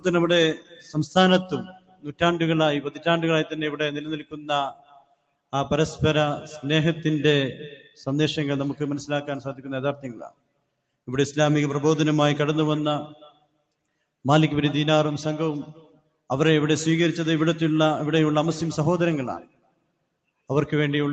തന്നെ നമ്മുടെ സംസ്ഥാനത്തും നൂറ്റാണ്ടുകളായി പതിറ്റാണ്ടുകളായി തന്നെ ഇവിടെ നിലനിൽക്കുന്ന ആ പരസ്പര സ്നേഹത്തിൻ്റെ സന്ദേശങ്ങൾ നമുക്ക് മനസ്സിലാക്കാൻ സാധിക്കുന്ന യഥാർത്ഥ്യങ്ങളാണ് ഇവിടെ ഇസ്ലാമിക പ്രബോധനമായി കടന്നു വന്ന മാലിക് ബിൻ ദീനാറും സംഘവും അവരെ ഇവിടെ സ്വീകരിച്ചത് ഇവിടത്തുള്ള ഇവിടെയുള്ള മുസ്ലിം സഹോദരങ്ങളാണ് അവർക്ക് വേണ്ടിയുള്ള